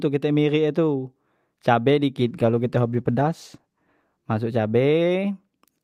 untok kite mirek e tu cabe dikit kalu kite hobi pedas masok cabe